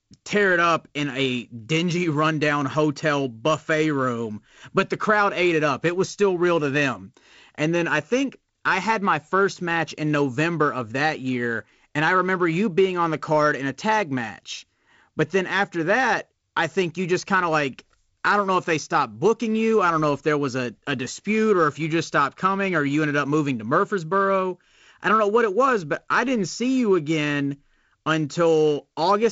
tear it up in a dingy rundown hotel buffet room but the crowd ate it up it was still real to them and then i think i had my first match in november of that year and i remember you being on the card in a tag match but then after that i think you just kind of like i don't know if they stopped booking you i don't know if there was a, a dispute or if you just stopped coming or you ended up moving to murfreesboro i don't know what it was but i didn't see you again until August